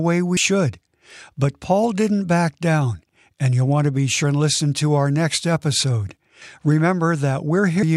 way we should. But Paul didn't back down, and you'll want to be sure and listen to our next episode. Remember that we're here you,